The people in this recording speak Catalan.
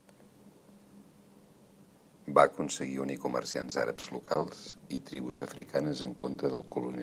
Va aconseguir unir comerciants àrabs locals i tribus africanes en contra del